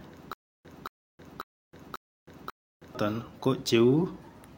noton ko cheuu